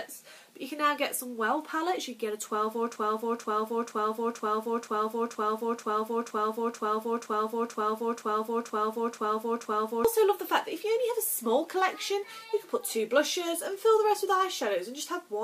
But you can now get some well palettes. You can get a 12 or a also love the fact that if you only have a small collection, you can put two blushes and fill the rest with eyeshadows and just have one